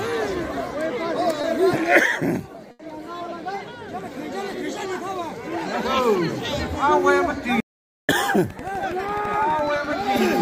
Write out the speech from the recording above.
Highway Medina.